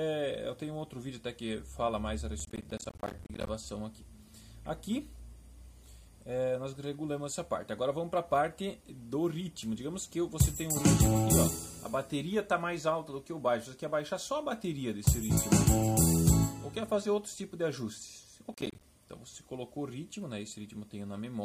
é, Eu tenho outro vídeo até que fala mais a respeito dessa parte de gravação aqui. Aqui é, nós regulamos essa parte. Agora vamos para a parte do ritmo. Digamos que você tem um ritmo aqui, ó. A bateria está mais alta do que o baixo. Você quer baixar só a bateria desse ritmo. Ou quer fazer outros tipos de ajustes. Ok. Então você colocou o ritmo, né? Esse ritmo eu tenho na memória